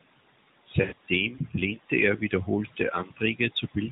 Seitdem lehnte er wiederholte Anträge zur Bildung